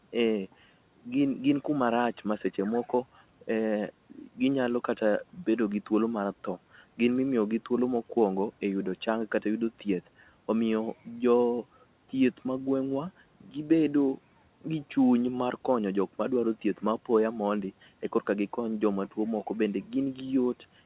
e, gin kumarach ma seche moko eeh, ginyalo kata bet gi thuolo mar tho. Gin mimiyogi thuolo mokwongo, omiyo jothieth ma gweng'wa gibedo gi chuny mar konyo jok ma dwaro thieth mar apoya mondi e korka gikony joma tuwo moko bende gin gi yot